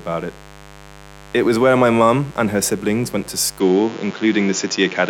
about it. It was where my mum and her siblings went to school, including the City